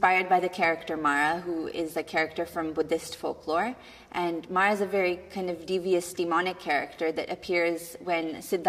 inspired by the character Mara, who is a character from Buddhist folklore. And Mara is a very kind of devious demonic character that appears when